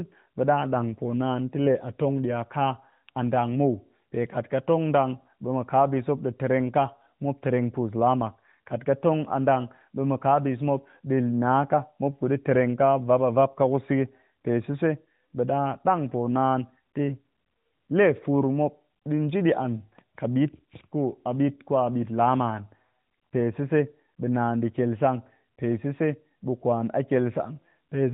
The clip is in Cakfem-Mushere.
ɓe ɗa dang po naan ti lee a tong ɗii a kaa a dang muw pe kat ka tong a dang ɓe mu kaa bis mop ɗi tireng ka mop tireng puus laa mak kat ka tong a dang be mu kaa bis mop ɗi naa ka mop ka ɗi tireng ka mop ɗi vwap a vwap ka ku sigi. Pe sise, ɓe ɗa dang po naan ti lee fur mop ɗi nji ɗi an ƙɨ ɓit ku a ɓit laa man. Pe sis, ɓe naan ɗi kyel sang, pe sise ɓe kwan a kyel sang pe